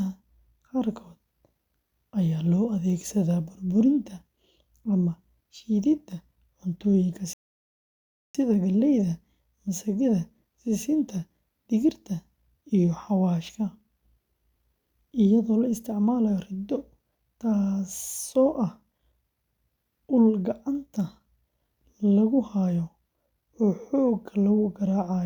qaarkood, ayaa loo adeegsadaa burburinta ama shiididda cuntooyinka sida galleyda, masagada, sisinta, digirta iyo xawaashka, iyadoo la isticmaalayo riddo—taasoo ah ul gacanta lagu hayo oo xoogga lagu garaaco.